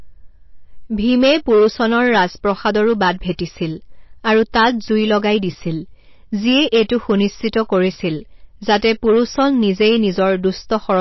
ভীমে পুৰোচনৰ ৰাজপ্ৰসাদৰো বাট ভেটিছিল আৰু তাত জুই লগাই দিছিল, যিয়ে এইটো সুনিশ্চিত কৰিছিল যাতে পুৰোচন নিজেই নিজৰ দুষ্ট